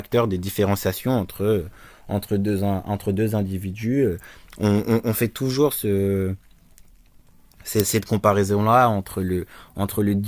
facteur des différenciations entre, euh, entre, deux, entre deux individus. euh. On, on- on fait toujours ce, cette comparaison-là entre le, entre le